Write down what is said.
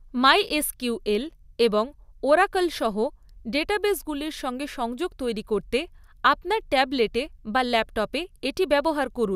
MySQL এবং Oracle সহ ডেটাবেসগুলির সঙ্গে সংযোগ তৈরি করতে আপনার ট্যাবলেটে বা ল্যাপটপে এটি ব্যবহার করুন।